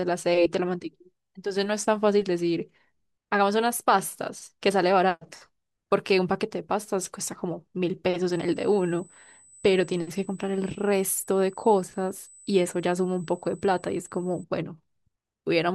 el aceite, la mantequilla. Entonces no es tan fácil decir, hagamos unas pastas que sale barato, porque un paquete de pastas cuesta como mil pesos en el de uno, pero tienes que comprar el resto de cosas y eso ya suma un poco de plata y es como, bueno, hubiéramos